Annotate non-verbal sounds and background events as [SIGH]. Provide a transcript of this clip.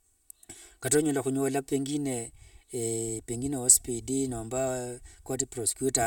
Kata onyala hunyola pengine ospd nomba [UNINTELLIGIBLE]